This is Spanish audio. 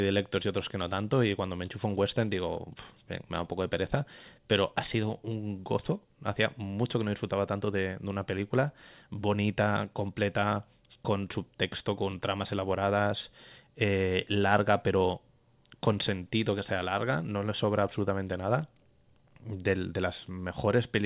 predilectos y otros que no tanto, y cuando me enchufo un western digo, me da un poco de pereza, pero ha sido un gozo, hacía mucho que no disfrutaba tanto de, una película bonita, completa, con subtexto, con tramas elaboradas, eh, larga pero con sentido que sea larga, no le sobra absolutamente nada. de, las mejores